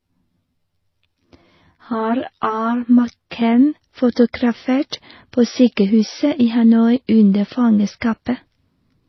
Her er McCain fotografert på sykehuset i Hanoi under fangenskapet.